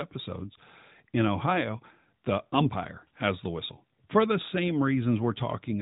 episodes, in Ohio, the umpire has the whistle for the same reasons we're talking